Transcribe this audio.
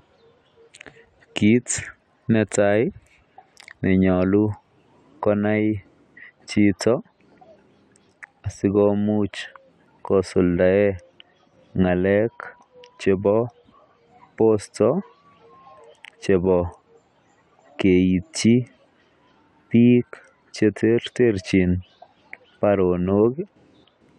Kit netai nenyolu konai chito asikomuch kisuldaen ngalek chebo bosto chebo keityi bik cheterterenchin baronok